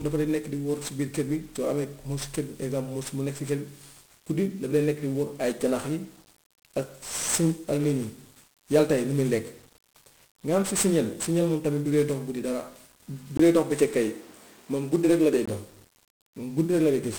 dafa day nekk di wër si biir kër bi soo amee muus si kër gi exemple muus mu nekk si kër bi guddi dafa dee nekk di wër ay janax yi ak si ay lii nii yalta yi lu muy lekk. Ñu am si siñel siñel moom tamit du dee dox guddi daa du dee dox bëccëg kay moom guddi rek la dee dox moom guddi rek lay gis